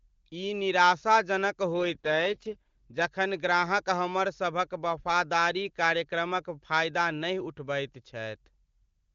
ई निराशाजनक होइत अछि जखन ग्राहक हमरसभक वफादारी कार्यक्रमक फायदा नहि उठबैत छथि।